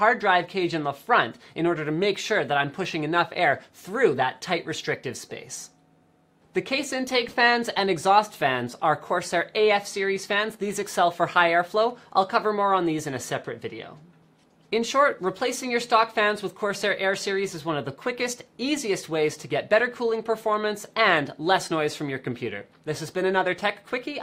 hard drive cage in the front in order to make sure that I'm pushing enough air through that tight restrictive space. The case intake fans and exhaust fans are Corsair AF series fans. These excel for high airflow. I'll cover more on these in a separate video. In short, replacing your stock fans with Corsair Air Series is one of the quickest, easiest ways to get better cooling performance and less noise from your computer. This has been another Tech Quickie.